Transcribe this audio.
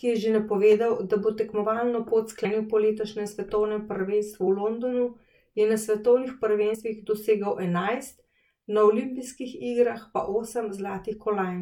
ki je že napovedal, da bo tekmovalno pot sklenil po letošnjem svetovnem prvenstvu v Londonu, je na svetovnih prvenstvih dosegel enajst, na olimpijskih igrah pa osem zlatih kolajn.